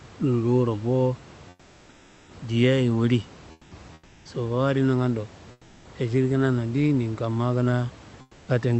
ngufuro bo diaye woli, sobowu adi nangando, ašir kanaa nondi nun kamma kanaa katten